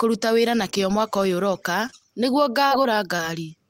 kũruta wĩra na kĩyo mwaka ũyũ ũroka nĩguo ngagũra ngaari